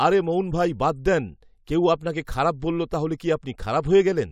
আরে মঊন ভাই বাদ দেন কেউ আপনাকে খারাপ বলল তাহলে কি আপনি খারাপ হয়ে গেলেন